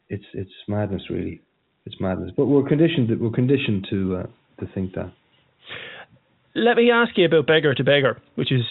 it's, it's madness, really. It's madness. But we're conditioned, we're conditioned to, uh, to think that let me ask you about Beggar to Beggar, which is